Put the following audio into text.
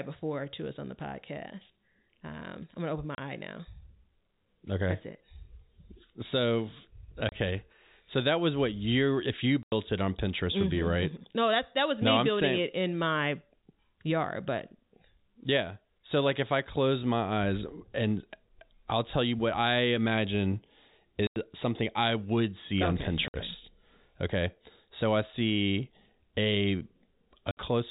before to us on the podcast. Um, I'm going to open my eye now. Okay. That's it. So, okay. So that was what you, if you built it on Pinterest, would be mm-hmm, right. Mm-hmm. No, that that was me I'm building saying- it in my yard, but Yeah. So like if I close my eyes and I'll tell you what I imagine is something I would see on Pinterest. Okay. So I see a a close-up